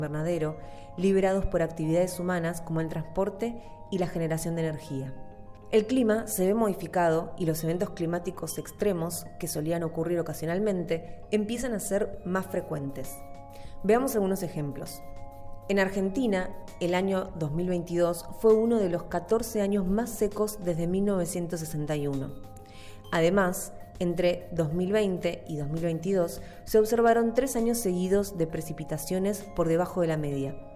invernadero liberados por actividades humanas como el transporte y la generación de energía. El clima se ve modificado y los eventos climáticos extremos, que solían ocurrir ocasionalmente, empiezan a ser más frecuentes. Veamos algunos ejemplos. En Argentina, el año 2022 fue uno de los 14 años más secos desde 1961. Además, entre 2020 y 2022 se observaron tres años seguidos de precipitaciones por debajo de la media,